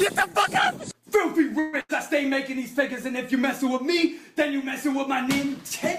the fuck out! filthy rich. I stay making these figures, and if you messing with me, then you messing with my Nintendo's